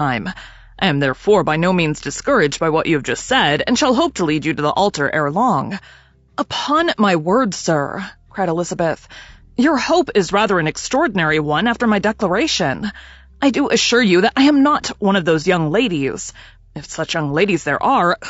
time I am therefore by no means discouraged by what you have just said, and shall hope to lead you to the altar ere long. Upon my word, sir, cried Elizabeth, your hope is rather an extraordinary one after my declaration. I do assure you that I am not one of those young ladies, if such young ladies there are,